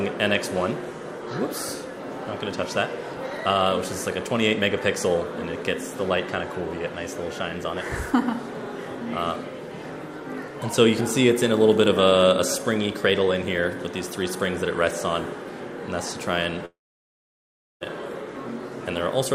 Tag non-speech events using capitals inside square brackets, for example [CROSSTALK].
NX1. Whoops, not gonna touch that uh, which is like a 28 megapixel, and it gets the light kind of cool. You get nice little shines on it. [LAUGHS] uh, and so you can see it's in a little bit of a, a, springy cradle in here with these three springs that it rests on, and that's to try and it. And there are all